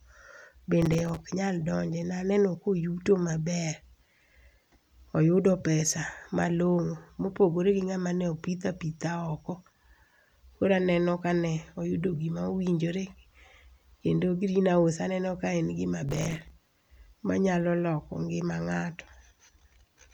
bende ok nyal donje. Naneno ka oyuto maber. Oyudo pesa malong'o mopogore gi ng'ama ne opitho apitha oko. Koro aneno kane oyudo gima owinjore kendo green house aneno ka en gima ber mayalo loko ngima ng'ato